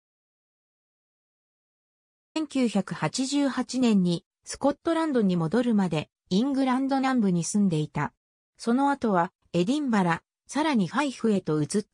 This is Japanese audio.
1988年にスコットランドに戻るまでイングランド南部に住んでいた。その後はエディンバラ、さらにハイフへと移って